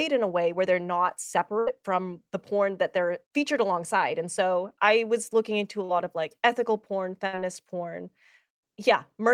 in a way where they're not separate from the porn that they're featured alongside. And so I was looking into a lot of like ethical porn, feminist porn, yeah,